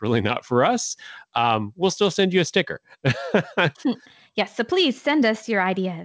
really not for us. Um, we'll still send you a sticker. Hmm. yes. So please send us your ideas